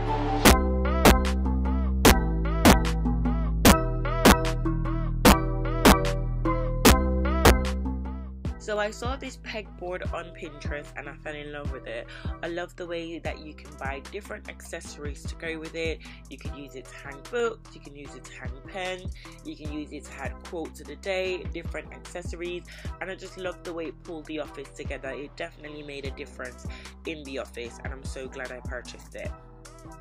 So I saw this pegboard on Pinterest and I fell in love with it. I love the way that you can buy different accessories to go with it. You can use it to hang books, you can use it to hang pens, you can use it to hang quotes of the day, different accessories. And I just love the way it pulled the office together. It definitely made a difference in the office and I'm so glad I purchased it.